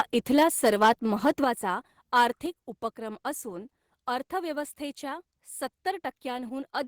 इथला सर्वात महत्त्वाचा आर्थिक उपक्रम असून अर्थव्यवस्थेच्या सत्तर टक्क्यांहून